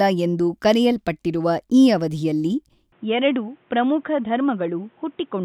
ಎಂದು ಕರೆಯಲ್ಪಟ್ಟಿರುವ ಈ ಅವಧಿಯಲ್ಲಿ ಎರಡು ಪ್ರಮುಖಧರ್ಮಗಳು ಹುಟ್ಟಿಕೊಂಡವು.